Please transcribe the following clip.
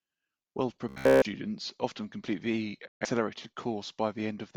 Well-prepared students often complete the Accelerated course by the end of